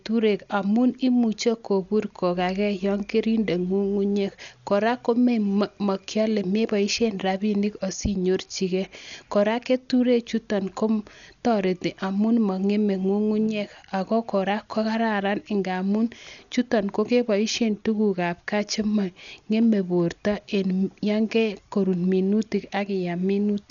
keturek amun imuche kobur kogagei yon kerindei ng'ung'unyek. Kora kome makyale, meboisien rabiinik asinyorchigei. Kora keturek chuton kotoreti amun mong'eme ng'ung'unyek ago kora ko kararan ingamun chuton kogeboisien tuguuk ab gaa chemong'eme borto en yonge korur minutik akiyam minutik